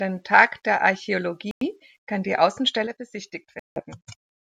"Tag der Archäologie" kann die Außenstelle besichtigt werden.